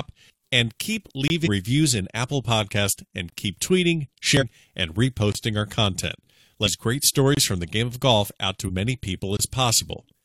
and keep leaving reviews in Apple Podcast and keep tweeting, sharing, and reposting our content. these great stories from the game of golf out to many people as possible.